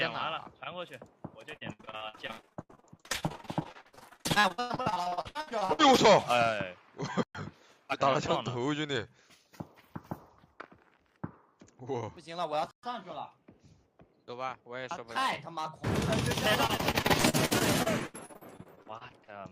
完了，传过去，我就点了个将。哎，我忍不了了，我上去了。哎呦我操！哎，打了枪头，兄弟。不行了，我要上去了，走吧，我也受不了。太他妈狂了！我的